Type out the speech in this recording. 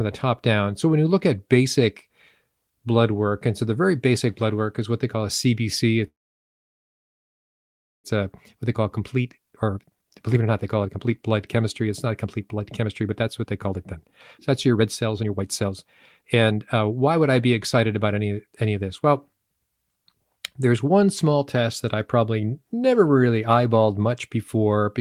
the top down. So when you look at basic blood work, and so the very basic blood work is what they call a CBC. It's a what they call a complete, or believe it or not, they call it a complete blood chemistry. It's not a complete blood chemistry, but that's what they called it then. So that's your red cells and your white cells. And uh, why would I be excited about any any of this? Well, there's one small test that I probably never really eyeballed much before